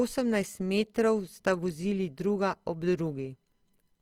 Osemnajst metrov sta vozili druga ob drugi.